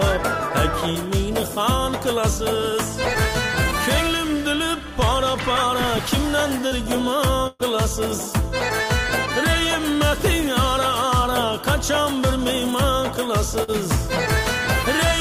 Hakimini xan qilasiz Ko'nglim dilib para para Kimdandir gumon Reyim Reimmating ara ara Qachon bir mehmon Reyim